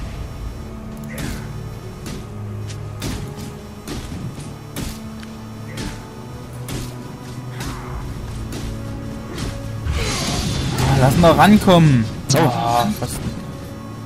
lass mal rankommen. Oh. Ah,